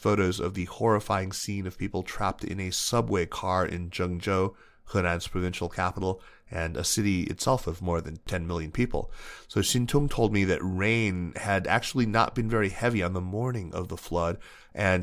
photos of the horrifying scene of people trapped in a subway car in Zhengzhou Henan's provincial capital and a city itself of more than 10 million people. So Xintong told me that rain had actually not been very heavy on the morning of the flood, and